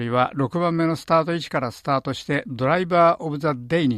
リーは6番目のスタート位置からスタートしてドライバー・オブ・ザ・デイに